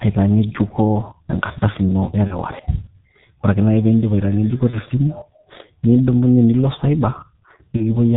aitang'ejuko enkardasi ino ereware ore ake naaji piindip aitangejuko tesimu nidumunye nilo cyber nikipuoi